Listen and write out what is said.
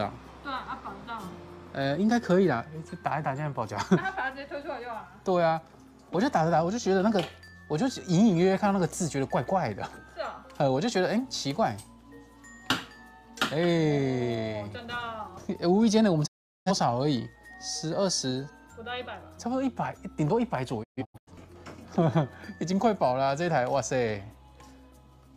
的？对啊，啊绑上。呃，应该可以啦。打一打这样保奖。他反正直接推出来就好了。对啊，我就打着打，我就觉得那个，我就隐隐约约看到那个字，觉得怪怪的。是啊。呃，我就觉得，哎，奇怪。哎。真的。无意间的，我们少而已，十、二十，不到一百吧，差不多一百，顶多一百左右，已经快饱了这一台，哇塞！